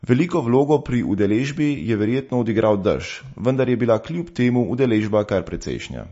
Veliko vlogo pri udeležbi je verjetno odigral dež, vendar je bila kljub temu udeležba kar precejšnja.